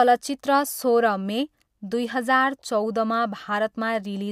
चलचित्र सोह्र मे दुई हजार चौधमा भारतमा रिलिज